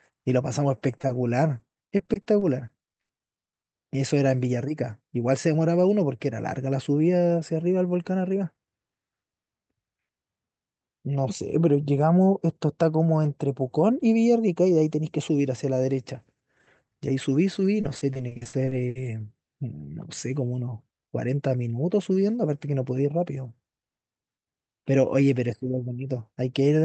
Y lo pasamos espectacular, espectacular. Y eso era en Villarrica. Igual se demoraba uno porque era larga la subida hacia arriba, al volcán arriba. No sé, pero llegamos, esto está como entre Pucón y Villarrica y de ahí tenéis que subir hacia la derecha. Y ahí subí, subí, no sé, tiene que ser, eh, no sé, como unos 40 minutos subiendo, aparte que no podía ir rápido. Pero oye, pero estuvo bonito, hay que ir de